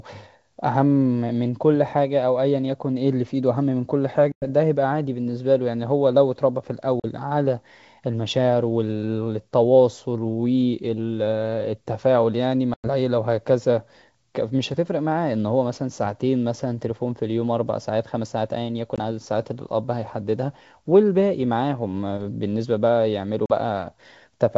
اهم من كل حاجة او ايا يكن ايه اللي في ايده اهم من كل حاجة ده هيبقى عادي بالنسبة له يعني هو لو اتربى في الاول على المشاعر والتواصل والتفاعل يعني مع العيلة وهكذا ك- مش هتفرق معاه ان هو مثلا ساعتين مثلا تليفون في اليوم اربع ساعات خمس ساعات ايا يكن عدد الساعات اللي الاب هيحددها والباقي معاهم آه، بالنسبة بقى يعملوا بقى